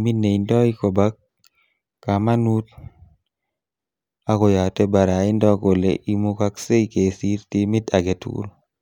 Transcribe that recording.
timit neindoi koba kamanut akoyate baraindo kole imukuksei kesir timit age tugul.